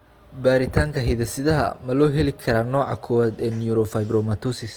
Baaritaanka hidde-sidaha ma loo heli karaa nooca 1 ee neurofibromatosis?